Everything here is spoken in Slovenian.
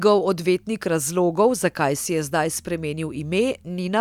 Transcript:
Njegov odvetnik razlogov, zakaj si je zdaj spremenil ime, ni